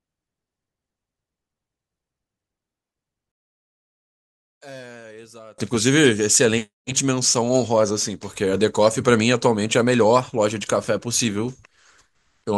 É, exato. Inclusive, excelente menção honrosa, assim, porque a The Coffee, pra mim, atualmente é a melhor loja de café possível Pelo